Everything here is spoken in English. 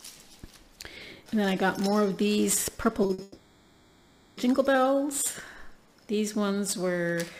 And then I got more of these purple jingle bells. These ones were,